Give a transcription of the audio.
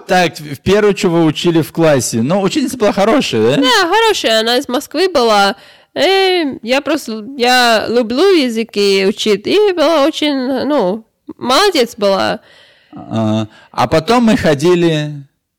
так, в первую, чего учили в классе. Но ну, учительница была хорошая, да? Да, хорошая, она из Москвы была. И я просто, я люблю языки учить, и была очень, ну, молодец была. А, а потом мы ходили